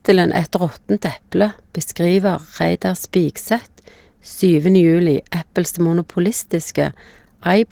tittelen "Et råttent eple" beskriver Reidar Spigseth 7. juli Apples monopolistiske